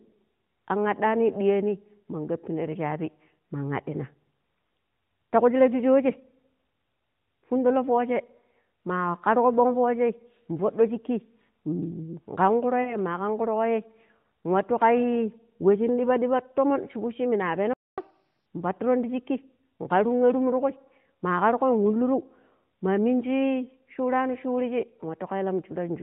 an aɗa ni ɗiani man kapina ti shabi man atina ta ku shira shi shojen fundo lo foje ma kargo kɓon foje. foɗo shiki kan gro ma kangro ye. wato ka wajin ɗibaɗiba tomon ti fushi muna penom patron ti shiki karun warum to kwi ma kargon wiluru ma minji shurani shuriji watu ka yalan jura